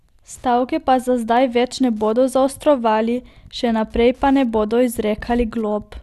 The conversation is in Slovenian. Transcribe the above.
Stavke pa za zdaj več ne bodo zaostrovali, še naprej pa ne bodo izrekali glob.